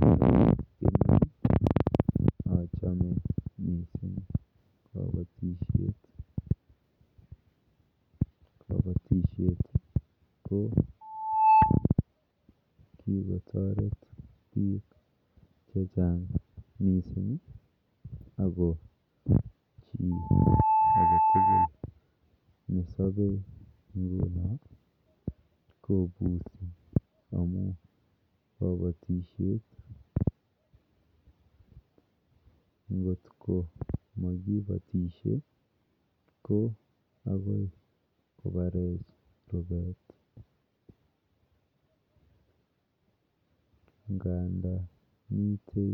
yu achome mising kabatishet. Kabatishet ko kikotoret biik chechang mising ako chi aketugul nesobe nguno kobusi amu kabatishet. Nkot komakibotishe ko akoi kobarech rupet nganda mite